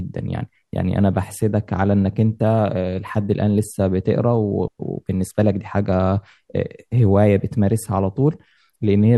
جدا يعني يعني انا بحسدك على انك انت آه، لحد الان لسه بتقرا و- وبالنسبه لك دي حاجه آه، هوايه بتمارسها على طول لان هي